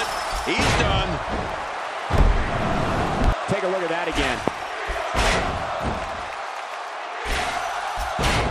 it. He's done. Take a look at that again.